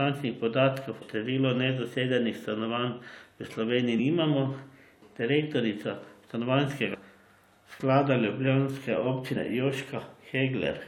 natančnih podatkov številu nezasedenih stanovanj v Sloveniji nimamo, direktorica stanovanjskega sklada ljubljanske občine Jožka Hegler